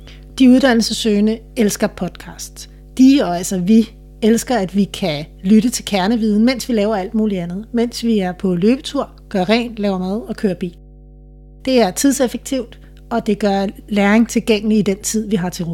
De uddannelsessøgende elsker podcasts. De og altså vi elsker, at vi kan lytte til kerneviden, mens vi laver alt muligt andet. Mens vi er på løbetur, gør rent, laver mad og kører bil. Det er tidseffektivt, og det gør læring tilgængelig i den tid, vi har til